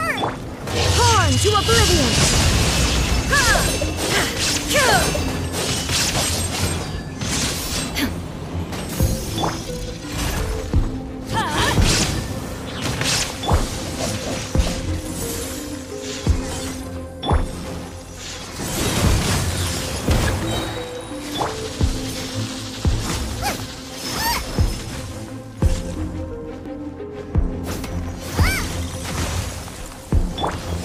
to oblivion!